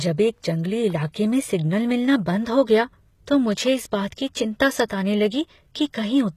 जब एक जंगली इलाके में सिग्नल मिलना बंद हो गया तो मुझे इस बात की चिंता सताने लगी कि कहीं